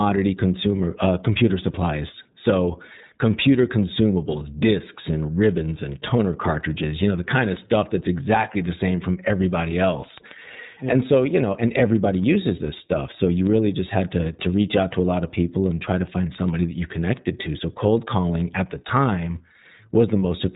commodity consumer uh, computer supplies. So computer consumables, discs and ribbons and toner cartridges, you know, the kind of stuff that's exactly the same from everybody else. Yeah. And so, you know, and everybody uses this stuff. So you really just had to to reach out to a lot of people and try to find somebody that you connected to. So cold calling at the time was the most